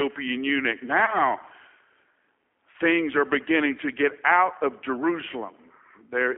Ethiopian eunuch. Now, things are beginning to get out of Jerusalem. There